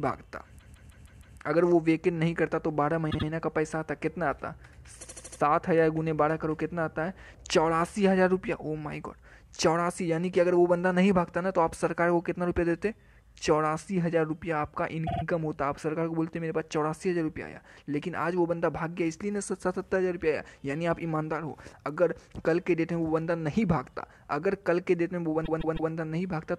भागता अगर वो वेकेंट नहीं करता तो बारह महीना का पैसा आता कितना आता सात हज़ार गुने बारह करो कितना आता है चौरासी हज़ार रुपया ओ माई गॉड चौरासी यानी कि अगर वो बंदा नहीं भागता ना तो आप सरकार को कितना रुपया देते चौरासी हज़ार रुपया आपका इनकम होता आप सरकार को बोलते मेरे पास चौरासी हज़ार रुपया आया लेकिन आज वो बंदा भाग गया इसलिए ना सतहत्तर हज़ार रुपया आया यानी आप ईमानदार हो अगर कल के डेट में वो बंदा नहीं भागता अगर कल के डेट में वो बंदा नहीं भागता